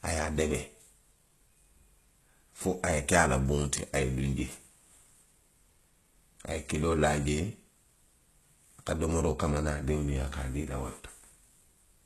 a ye a debe fo a ye ke a la buŋo ti, a ye duŋ jee. A ye kiloo laa jee. ka domoroo kamanaŋ a diŋolu ye. a ka a dii i la wo le to.